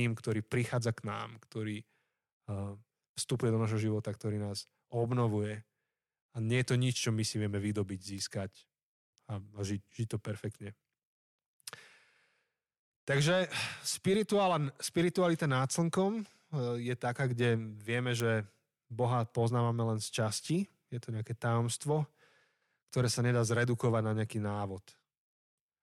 ktorý prichádza k nám, ktorý uh, vstupuje do našho života, ktorý nás obnovuje a nie je to nič, čo my si vieme vydobiť, získať a, a žiť, žiť to perfektne. Takže spiritualita nad slnkom je taká, kde vieme, že Boha poznávame len z časti, je to nejaké tajomstvo, ktoré sa nedá zredukovať na nejaký návod.